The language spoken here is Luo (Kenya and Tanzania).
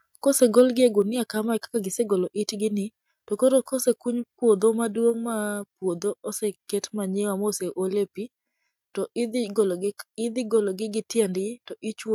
kose golgi e gunia kama kaka gisegolo itgi ni to koro kosekuny puodho maduong' ma oseket manyiwa ma oseole pi, to idhi gologi idhi gologi gi tiendgi to ichuoyo